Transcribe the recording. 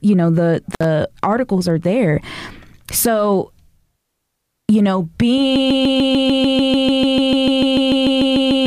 you know, the the articles are there. So, you know, being